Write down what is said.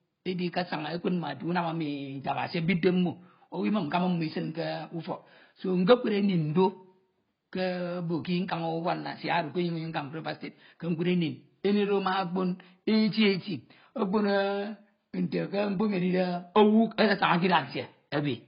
edikusaña ekud mme ati unam emi nte Abasi edidde mmo, owu Imwmkemum mmo isin k’ufọk sonkokud eniñ do ke Boki nkañ Cross River state ke nkud enin, enin oro ama okpon eti eti okpon nte ke mkpo emi edide owu asasaña k’iduk nsie ebe